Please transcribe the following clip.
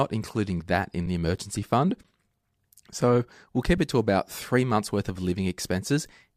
not including that in the emergency fund. So we'll keep it to about three months worth of living expenses